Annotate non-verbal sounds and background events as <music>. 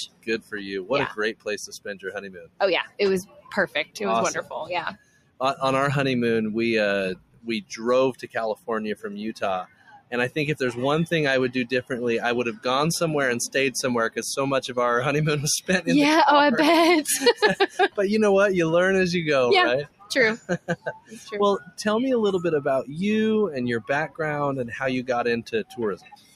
Good for you. What yeah. a great place to spend your honeymoon. Oh, yeah. It was perfect. It awesome. was wonderful. Yeah. On our honeymoon, we, uh, we drove to California from Utah. And I think if there's one thing I would do differently, I would have gone somewhere and stayed somewhere because so much of our <laughs> honeymoon was spent in yeah, the Yeah, oh, I bet. <laughs> but you know what? You learn as you go, yeah, right? True. <laughs> It's true. well, tell me a little bit about you and your background and how you got into tourism.